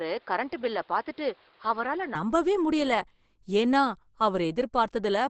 current பில்லைப் பார்த்துட்டு அவரால நம்பவே முடியல, ஏன்னா, அவர் எதிர்பார்த்ததுல